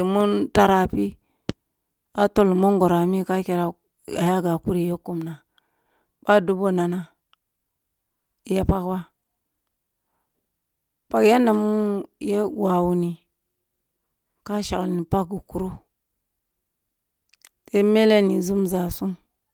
mun tarafi, bwa tolloh mangoro a mi ka kyene a ya ga kure ya kumna, boh a doboh nanah ya pagh ba pagh yana da ma ya wawuni ka shagli pagh gu kuro teba mele ni zumza sum